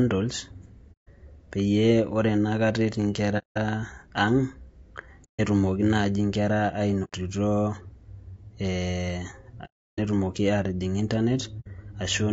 bundles peyie ore ena kata etii nkera aang' netumoki naaji nkera ainotito ee netumoki aatijing' internet ashu